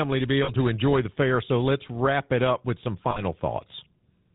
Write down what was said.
family to be able to enjoy the fair. So, let's wrap it up with some final thoughts.